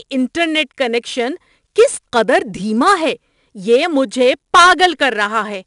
Internet connection کس قدر دھیما ہے؟ یہ مجھے پاگل کر رہا ہے!